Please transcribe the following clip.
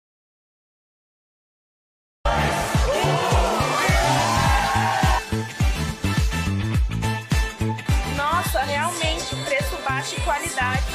Nossa, realmente baixa qualidade.